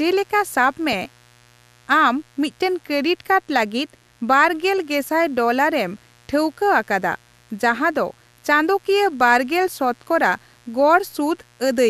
ᱡᱮᱞᱮᱠᱟ ᱥᱟᱵ ᱢᱮ, ᱟᱢ ᱢᱤᱫᱴᱟᱝ ᱠᱨᱮᱰᱤᱴ ᱠᱟᱨᱰ ᱞᱟᱹᱜᱤᱫ ᱵᱟᱨᱜᱮᱞ ᱜᱮᱥᱟᱭ ᱰᱚᱞᱟᱨᱮᱢ ᱴᱷᱟᱹᱣᱠᱟᱹ ᱟᱠᱟᱫᱟ ᱡᱟᱦᱟᱸ ᱫᱚ ᱪᱟᱸᱫᱚᱠᱤᱭᱟᱹ ᱵᱟᱨᱜᱮᱞ ᱥᱚᱛᱚᱠᱚᱨᱟ ᱜᱚᱲ ᱥᱩᱫᱽ ᱟᱹᱫᱟᱹᱭᱼᱟ